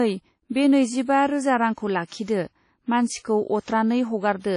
नै बे नैजिबा रोजा रांखौ लाखिदो मानसिखौ अत्रानै हगारदो।